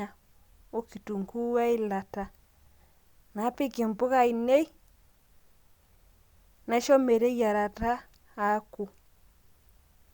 kitunguu ornyanya naisho meteyiarata aaku.